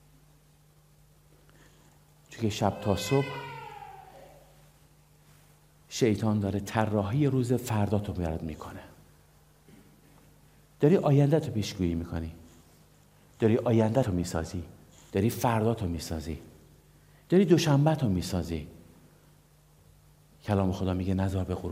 چون که شب تا صبح شیطان داره طراحی روز فردا تو میارد میکنه داری آینده تو پیشگویی میکنی داری آینده تو میسازی داری فردا تو میسازی داری دوشنبه تو میسازی کلام خدا میگه نظر به غروب